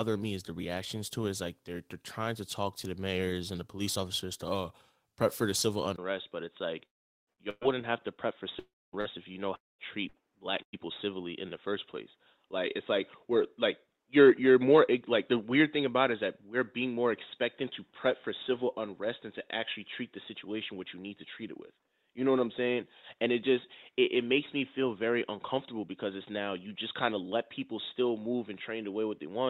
bothering me is the reactions to it. Is like they're they're trying to talk to the mayors and the police officers to oh prep for the civil unrest, but it's like y'all wouldn't have to prep for civil unrest if you know treat black people civilly in the first place. Like it's like we're like you're you're more like the weird thing about it is that we're being more expectant to prep for civil unrest and to actually treat the situation what you need to treat it with. You know what I'm saying? And it just it, it makes me feel very uncomfortable because it's now you just kind of let people still move and train the way what they want